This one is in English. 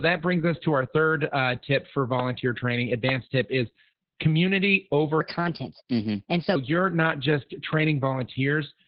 that brings us to our third uh, tip for volunteer training. Advanced tip is community over content. Mm-hmm. And so you're not just training volunteers,